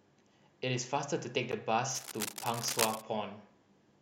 it is faster to take the bus to Pang Sua Pond